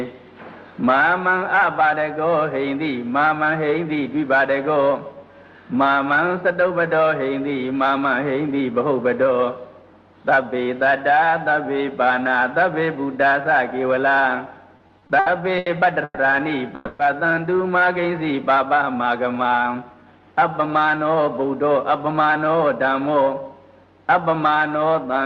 မာမံအပါတကောဟိန္တိမာမံဟိန္တိဒွိပါတကောမာမံသတုပတောဟိန္တိမာမံဟိန္တိဘဟုပတောသဗ္ဗေတတာသဗ္ဗေပါဏသဗ္ဗေဘုဒ္ဓသကေဝလာသဗ္ဗေပတ္တရာနိပတံတုမာဂိစီပါပမာဂမံအပ္ပမာနောဗုဒ္ဓောအပ္ပမာနောဓမ္မောအပ္ပမာနောသံ